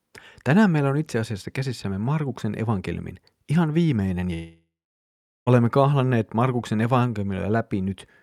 Tänään meillä on itse asiassa käsissämme Markuksen evankeliumin ihan viimeinen Olemme kahlanneet Markuksen evankeliumia läpi nyt